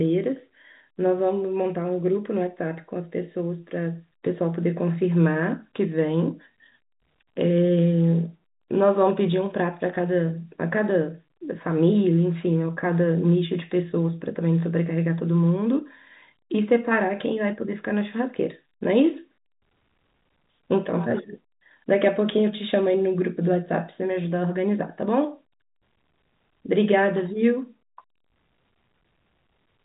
cadeiras. Nós vamos montar um grupo no WhatsApp com as pessoas para o pessoal poder confirmar que vem. É, Nós vamos pedir um prato para cada, a cada família, enfim, ou cada nicho de pessoas, para também não sobrecarregar todo mundo, e separar quem vai poder ficar na churrasqueira, não é isso? Então, tá. Daqui a pouquinho eu te chamo aí no grupo do WhatsApp para você me ajudar a organizar, tá bom? Obrigada, viu?